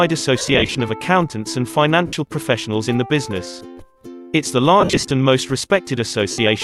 association of accountants and financial professionals in the business. It's the largest and most respected associations